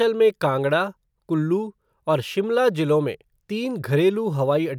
में कांगड़ा, कुल्लू और शिमला जिलों में तीन घरेलू हवाई